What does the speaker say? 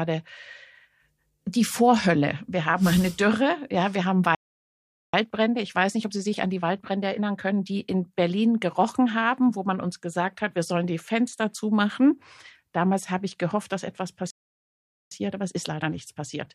gerade die Vorhölle. Wir haben eine Dürre, ja, wir haben Waldbrände. Ich weiß nicht, ob Sie sich an die Waldbrände erinnern können, die in Berlin gerochen haben, wo man uns gesagt hat, wir sollen die Fenster zumachen. Damals habe ich gehofft, dass etwas passiert, aber es ist leider nichts passiert.